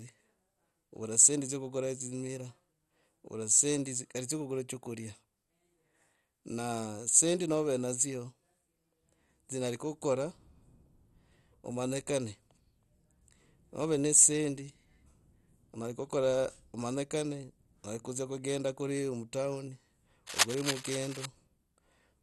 ovura dzisendi dzyonkugura dzimiraa. Ovura dzisendi dzyo kugura chaguria naa dzisendinnove nadzio. dzinyari kukukora omanyikane. nadzia kugenda kuri mutown. okuri mugende